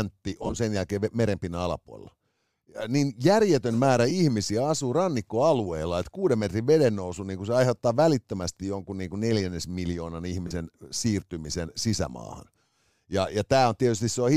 pläntti on sen jälkeen merenpinnan alapuolella. Ja niin järjetön määrä ihmisiä asuu rannikkoalueella, että kuuden metrin veden nousu niin kuin se aiheuttaa välittömästi jonkun niin kuin neljännes miljoonan ihmisen siirtymisen sisämaahan. Ja, ja tämä on tietysti se on